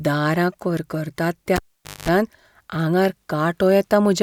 दारां करकरतात त्या आवाजान आंगार कांटो येता म्हज्या.